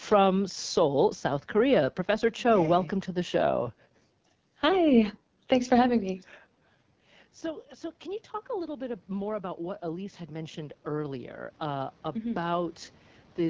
from Seoul, South Korea. Professor Cho, Yay. welcome to the show. Hi, thanks for having me. So, so can you talk a little bit more about what Elise had mentioned earlier uh, mm-hmm. about mm-hmm. the